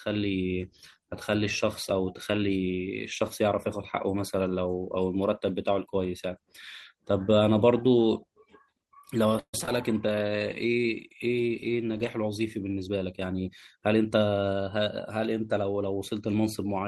هتخلي هتخلي الشخص او تخلي الشخص يعرف ياخد حقه مثلا لو او المرتب بتاعه الكويس يعني طب انا برضو لو أسألك أنت إيه إيه إيه النجاح الوظيفي بالنسبة لك يعني هل أنت ه- هل أنت لو لو وصلت لمنصب